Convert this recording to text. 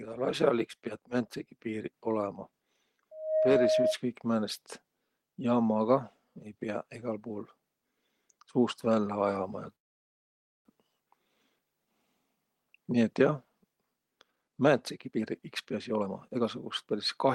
Egäl as'al iks piät määntsegi piiriq olõma. Peris ütskõik määnest jamma kah ei piäq egäl puul suust vällä ajama. Nii et jah, määntsegi piiriq iks piäsiq olõma. Egäsugust peris